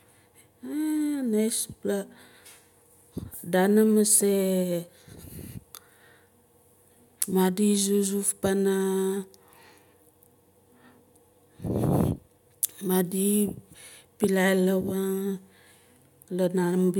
eh naispla danaam mase madi zuzuf pana madi pilai wana